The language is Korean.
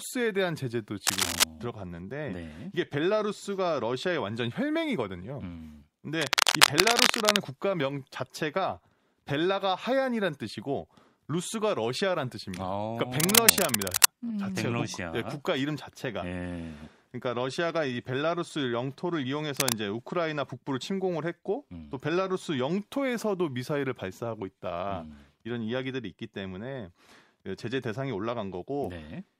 대한 제재도 지금 어. 들어갔는데 네. 이게 벨라루스가 러시아의 완전 혈맹이거든요. 음. 근데 이 벨라루스라는 국가명 자체가 벨라가 하얀이란 뜻이고 루스가 러시아란 뜻입니다. 오. 아. 그러니까 백러시아입니다. 자체가 음. 네, 국가 이름 자체가 예. 그러니까 러시아가 이 벨라루스 영토를 이용해서 이제 우크라이나 북부를 침공을 했고 음. 또 벨라루스 영토에서도 미사일을 발사하고 있다 음. 이런 이야기들이 있기 때문에 제재 대상이 올라간 거고 네.